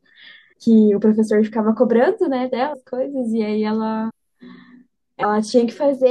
que o professor ficava cobrando, né, dela as coisas, e aí ela, ela tinha que fazer